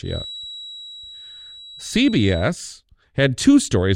CBS had two stories